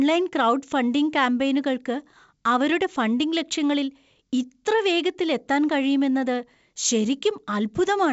Online crowd funding കാമ്പെയ്നുകൾക്ക് അവരുടെ funding ലക്ഷ്യങ്ങളിൽ ഇത്ര വേഗത്തിൽ എത്താൻ കഴിയുമെന്നത് ശരിക്കും അത്ഭുതമാണ്.